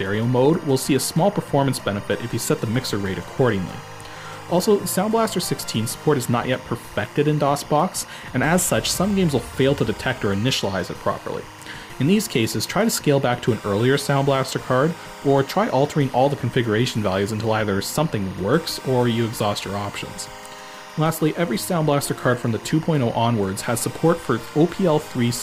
stereo mode will see a small performance benefit if you set the mixer rate accordingly. Also, Sound Blaster 16 support is not yet perfected in DOSBox, and as such, some games will fail to detect or initialize it properly. In these cases, try to scale back to an earlier Sound Blaster card, or try altering all the configuration values until either something works or you exhaust your options. Lastly, every Sound Blaster card from the 2.0 onwards has support for OPL3